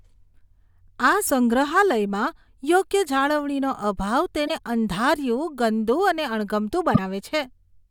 આ સંગ્રહાલયમાં યોગ્ય જાળવણીનો અભાવ તેને અંધારિયું, ગંદુ અને અણગમતું બનાવે છે.